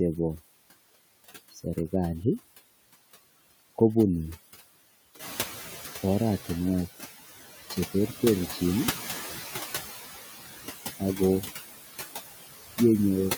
chepo serikali kopunu oratunwek che terchin ako ye nyor